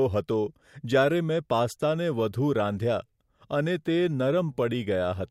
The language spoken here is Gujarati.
હતો જ્યારે મેં પાસ્તાને વધુ રાંધ્યા, અને તે નરમ પડી ગયા